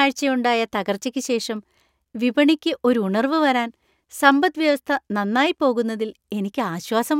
ആഴ്‌ചയുണ്ടായ തകർച്ചയ്ക്ക് ശേഷം വിപണിക്ക് ഒരു ഉണർവ് വരാൻ സമ്പത് വ്യവസ്ഥ നന്നായി പോകുന്നതിൽ എനിക്ക് ആശ്വാസമുണ്ട്.